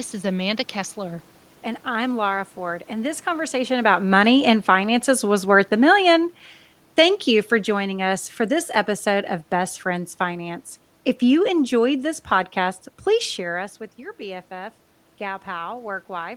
This is Amanda Kessler and I'm Laura Ford. And this conversation about money and finances was worth a million. Thank you for joining us for this episode of Best Friends Finance. If you enjoyed this podcast, please share us with your BFF, gal pal, work wife,